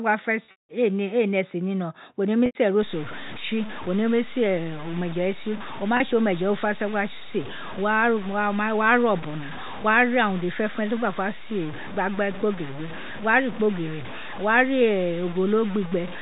fe se ee nesi ni no, wo nemi se eroso tsi, wo nemi se omeye we tsi, wo nemi se omeje we tsi, o ma tse we wo fa tsogha fe se wo wa re obon now, wo wa ra urun dede fenefene ti wo gba fe se gbagbikpogiri we, wo wa ra ikpogiri, wo wa ra ogolo gbigbe,